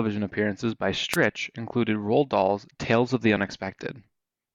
appearances by Strich included Roald Dahl's "Tales of the Unexpected".